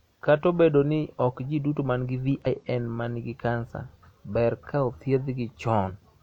Kata obedo ni ok ji duto man gi VIN ma nigi kansa, ber ka othiedhgi chon.